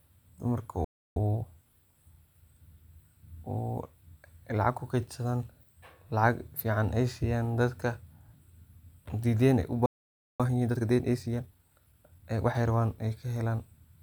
dumarka uu lacag kukedsadan. lacag fican ay siyan dadka. hadii deen ay ubahan yihin dadka deen ay siyan ,waxay raban ay ka helan